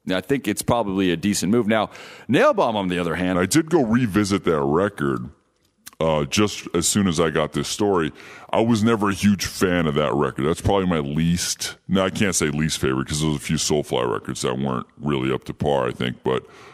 I think it's probably a decent move. Now, Nailbomb, on the other hand, I did go revisit that record. Uh, just as soon as I got this story, I was never a huge fan of that record. That's probably my least. Now I can't say least favorite because there was a few Soulfly records that weren't really up to par. I think, but